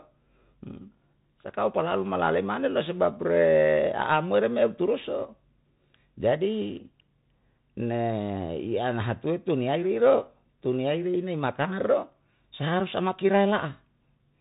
saka opala luma lale mane lo sebab re a amere me turus, jadi ne i an hatue tun yai riro, tun yai reine makana ro saharu sa makira la'a.